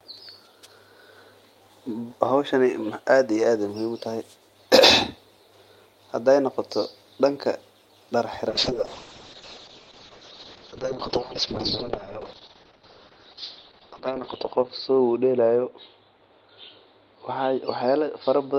Howshan aad iyo aad ayeey muhiim utahay hadeey noqoto danka dar xirashada ama wax lis marinaayo wax yaaba